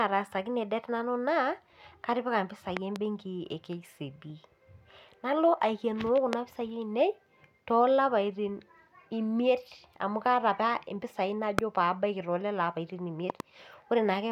natasakine det nanu naa katipika impisai embenki e kcb nalo aikenoo kuna pisai ainei tolapaitin imiet amu kaata apa impisai naajo pabaiki tolelo apaitin imiet ore naake